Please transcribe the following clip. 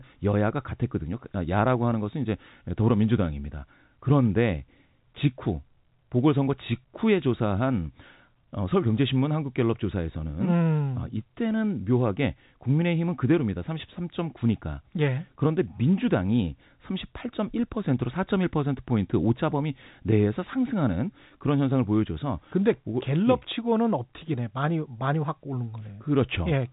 여야가 같았거든요. 아, 야라고 하는 것은 이제 더불어민주당입니다. 그런데 직후 보궐선거 직후에 조사한 어, 서울경제신문 한국갤럽 조사에서는 음. 아, 이때는 묘하게 국민의힘은 그대로입니다. 33.9니까. 예. 그런데 민주당이 38.1%로 4.1% 포인트 오차범위 내에서 상승하는 그런 현상을 보여줘서. 근데 갤럽치고는 예. 업틱이네. 많이 많이 확 오른 거네. 그렇죠. 예,